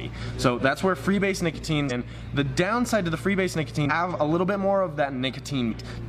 So that's where freebase nicotines in. The downside to the freebase nicotines have a little bit more of that nicotine